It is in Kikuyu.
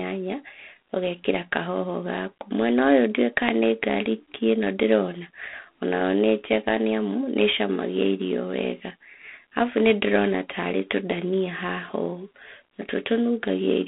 kanyanya, ũgeekĩra kahoho gaku. Mwena ũyũ ndiũĩ ka nĩ garlic ĩno ndĩrona, o nayo nĩ njega nĩ amu, nĩ ĩcamagia irio wega. Arabu nĩ ndĩrona taarĩ tũdania haha ũũ, natuo tũnungagia